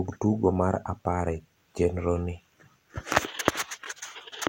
tugo mar apare e chenro ni